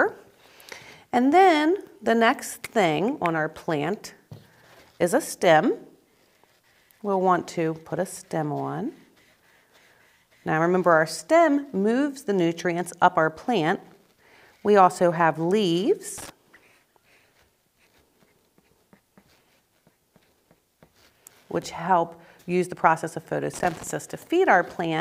And then the next thing on our plant is a stem. We'll want to put a stem on. Now remember our stem moves the nutrients up our plant. We also have leaves. which help use the process of photosynthesis to feed our plant.